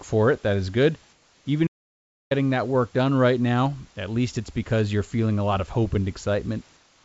for it. That is good. Even getting that work done right now, at least it's because you're feeling a lot of hope and excitement.